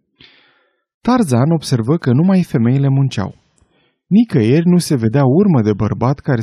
Tarzan observă că numai femeile munceau. Nicăieri nu se vedea urmă de bărbat care